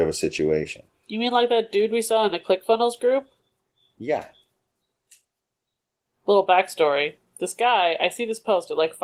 of a situation. You mean like that dude we saw in the ClickFunnels group? Yeah. Little backstory. This guy, I see this post at like